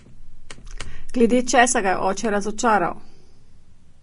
Glede česa ga je oče razočaral?